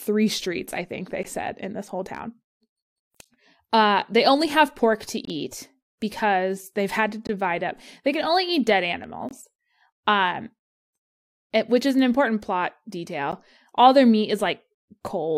three streets, I think they said, in this whole town. Uh, they only have pork to eat because they've had to divide up. They can only eat dead animals, um, it, which is an important plot detail. All their meat is like cold